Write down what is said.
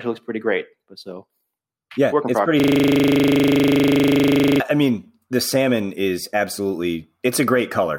actually looks pretty great. But so, yeah, it's progress. pretty I, I mean, the salmon is absolutely. It's a great color.